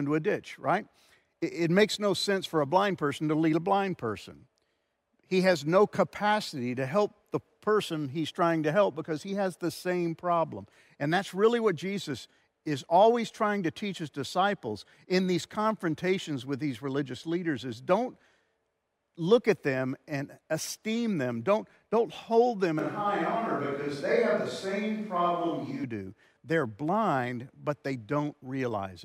into a ditch, right? It makes no sense for a blind person to lead a blind person. He has no capacity to help the person he's trying to help because he has the same problem. And that's really what Jesus is always trying to teach his disciples in these confrontations with these religious leaders is don't look at them and esteem them. Don't, don't hold them in high honor because they have the same problem you do. They're blind, but they don't realize